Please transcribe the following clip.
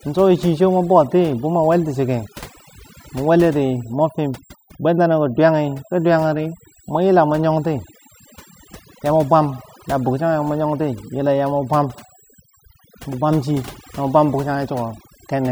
cho chi cho mwar bou ti chikeh, mun weliri mun fim bwen ti duyagi ki duyagiri, mun yogti, yah mun bwam na bugchange mun bwam, mun bwam chi mun bwam buk chagew